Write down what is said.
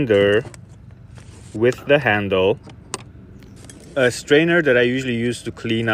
grinder with the handle a strainer that i usually use to clean